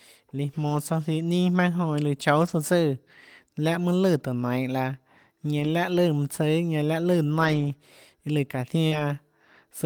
lùã jmonå tsouã zihå ninâ jmaønâ jonã lùã choúâ tsouã tsùã láhã mønâ lùã tùhå nainhå laã ñanã láhã lùã mønã tsùâ ñanã láhã lùã nainhã iã lùã çáhå zianã tsøã